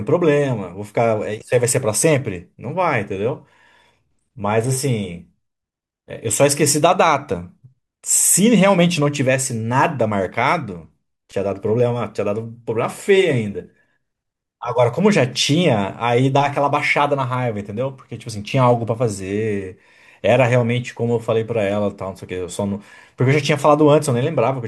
problema, vou ficar. é, Isso aí vai ser pra sempre? Não vai, entendeu? Mas assim, é, eu só esqueci da data. Se realmente não tivesse nada marcado, tinha dado problema, tinha dado problema feio ainda. Agora, como já tinha, aí dá aquela baixada na raiva, entendeu? Porque, tipo assim, tinha algo pra fazer. Era realmente como eu falei pra ela, tal, não sei o quê. Eu só não... Porque eu já tinha falado antes, eu nem lembrava que eu